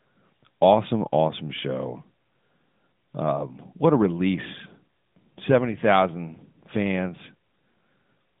Awesome, awesome show. Um, what a release. 70,000 fans.